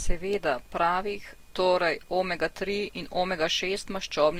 Seveda pravih, torej omega tri in omega šest maščobnih